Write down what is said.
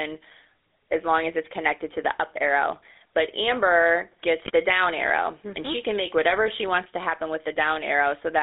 as long as it's connected to the up arrow. But Amber gets the down arrow mm-hmm. and she mm-hmm. can make whatever she wants to happen with the down arrow so